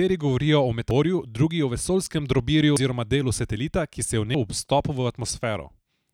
govorijo o meteorju, drugi o vesoljskem drobirju oziroma delu satelita, ki se je vnel ob vstopu v atmosfero.